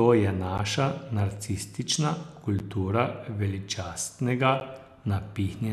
to je naša narcistična kultura veličastnega, napihnjenega,